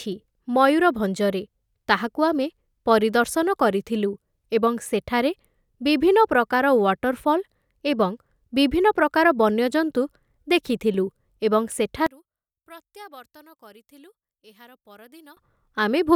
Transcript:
ମୟୂରଭଞ୍ଜରେ, ତାହାକୁ ଆମେ ପରିଦର୍ଶନ କରିଥିଲୁ ଏବଂ ସେଠାରେ ବିଭିନ୍ନ ପ୍ରକାର ୱାଟରଫଲ୍ ଏବଂ ବିଭିନ୍ନ ପ୍ରକାର ବନ୍ୟଜନ୍ତୁ ଦେଖିଥିଲୁ ଏବଂ ସେଠାରୁ ପ୍ରତ୍ୟାବର୍ତ୍ତନ କରିଥିଲୁ ଏହାର ପରଦିନ ଆମେ